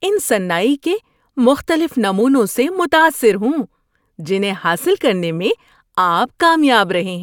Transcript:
ان صناعی کے مختلف نمونوں سے متاثر ہوں جنہیں حاصل کرنے میں آپ کامیاب رہے